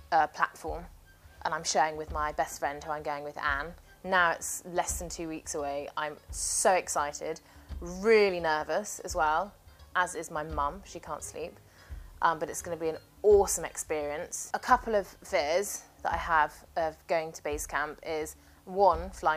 uh, platform and I'm sharing with my best friend who I'm going with, Anne. Now it's less than two weeks away. I'm so excited, really nervous as well, as is my mum, she can't sleep. Um, but it's going to be an awesome experience. A couple of fears that I have of going to base camp is one, flying